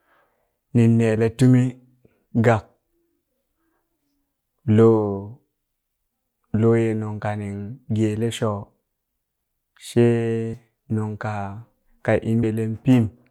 nin nele tumi gak lo loye nung kanin gele sho she nunka ka in wele pim